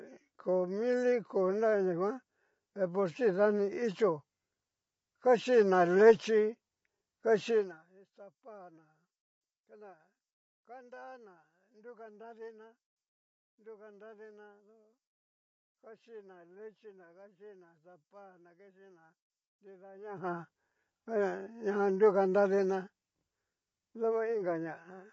ko mili kó na ga ña nguan deporsin dani ichio, ka china lechi achina xin sapana, kana nru kanradina, nru kanradina ka xina lechina ka xina sapana, ka xina nrida ñajan na na najan nru kanradina duku ingaña